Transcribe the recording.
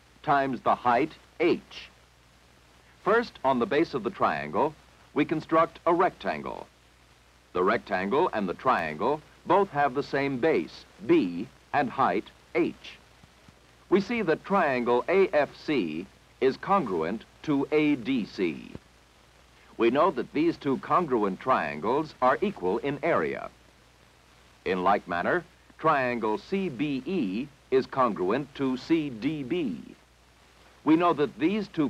times the height, h. First, on the base of the triangle, we construct a rectangle. The rectangle and the triangle both have the same base, b, and height, h. We see that triangle AFC is congruent to ADC we know that these two congruent triangles are equal in area. In like manner, triangle CBE is congruent to CDB. We know that these two